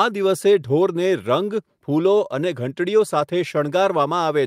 આ દિવસે ઢોરને રંગ, ફૂલો અને ઘંટડીઓ સાથે શણગારવામાં આવે